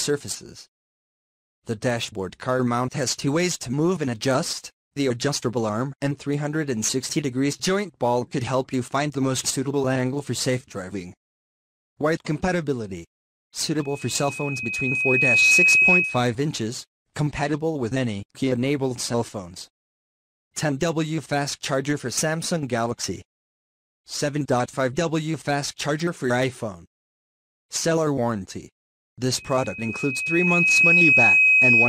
surfaces. The dashboard car mount has two ways to move and adjust, the adjustable arm and 360 degrees joint ball could help you find the most suitable angle for safe driving. White compatibility. Suitable for cell phones between 4-6.5 inches, compatible with any Qi-enabled cell phones. 10W fast charger for Samsung Galaxy. 7.5W fast charger for iPhone. Seller warranty. This product includes 3 months money back and 1